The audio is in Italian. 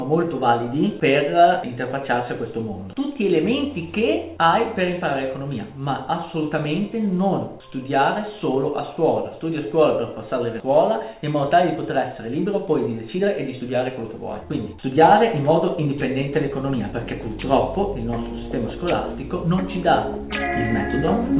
molto validi per interfacciarsi a questo mondo. Tutto tutti elementi che hai per imparare economia, ma assolutamente non studiare solo a scuola. Studi a scuola per passare le scuola in modo tale di poter essere libero poi di decidere e di studiare quello che vuoi. Quindi studiare in modo indipendente l'economia, perché purtroppo il nostro sistema scolastico non ci dà il metodo, non